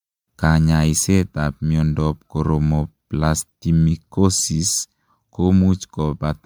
Kanyaiseet ap miondoop koromoplastimikosis komuch kopata